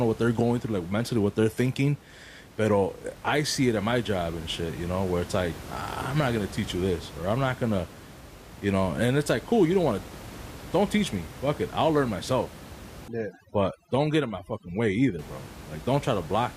know what they're going through, like mentally, what they're thinking. But I see it at my job and shit, you know, where it's like ah, I'm not gonna teach you this, or I'm not gonna, you know, and it's like cool. You don't want to, don't teach me. Fuck it, I'll learn myself. Yeah. But don't get in my fucking way either, bro. Like don't try to block